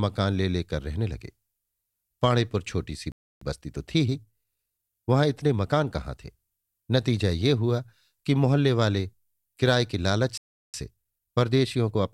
मकान ले लेकर रहने लगे पाणेपुर छोटी सी बस्ती तो थी ही वहां इतने मकान कहाँ थे नतीजा ये हुआ कि मोहल्ले वाले किराए की लालच से परदेशियों को अपने